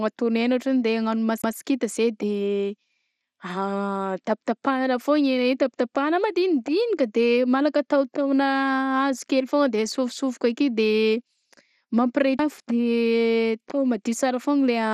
hena ôhatra zao ndeha agnano masikita zay de tapitapahana foagna hena igny tapitapahana madinidinika de malaka taho- tahogna hazo kely foagna de asofosofoka ake de mampirehitr'afo de atao madio tsara foagnany le